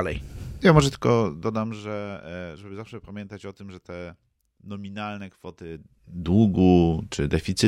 dalej? Ja może tylko dodam, że żeby zawsze pamiętać o tym, że te nominalne kwoty długu czy